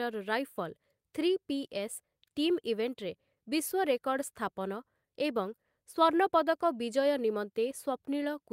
metre rifle three P S team ଇଭେଣ୍ଟରେ ବିଶ୍ୱ record ସ୍ଥାପନ ଏବଂ ସ୍ୱର୍ଣ୍ଣ ପଦକ ବିଜୟ ନିମନ୍ତେ ସ୍ୱପ୍ନିଳ